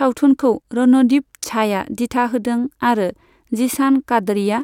सावथुनखौ रणदीप झाया दिथा होदों आरो जिशान कादरिआ